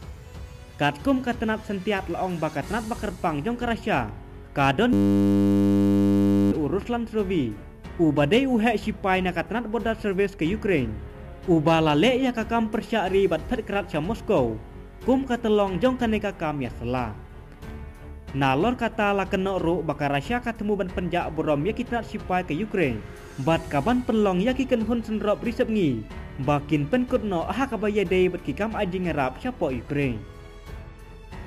katkum katenat sentiat laong bakar pang jong kerasya kadon uruslan servi ubadai uhe sipai na katenat border service ke Ukraine ubala le ya kakam persyari bat pet kerat sya Moskow kum katelong jong kaneka kam ya selah nalor kata lakeno ru rasya katemu ban penjak borom ya kitnat shipai ke Ukraine bat kaban pelong ya kiken hun senrop risep ngi bakin penkutno aha kabaya day bat kikam ajing ngarap syapo Ukraine